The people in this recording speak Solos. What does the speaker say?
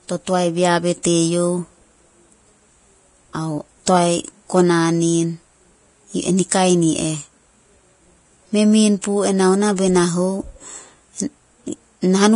to toae beabe te youh ao toae konanin. Kain i eh, mei min puh e nao na be na hou. Na hanu